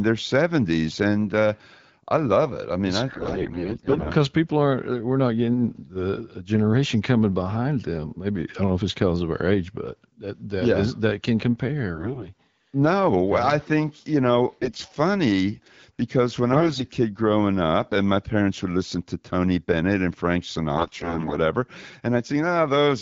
their 70s and uh, I love it. I mean, it's I, great, I, man. No, because people are we're not getting the generation coming behind them. Maybe I don't know if it's because of our age, but that that, yeah. is, that can compare really. No, okay. I think, you know, it's funny because when I was a kid growing up and my parents would listen to Tony Bennett and Frank Sinatra and whatever, and I'd say, oh, those